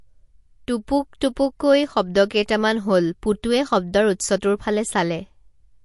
টুপুক টুপুকৈ শব্দ কেইটামান হল পুতুৱে শব্দৰ উৎসটোৰ ফালে চালে